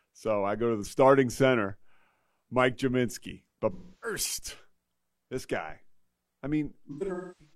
So I go to the starting center, Mike Gminski. But first, this guy. I mean, literally,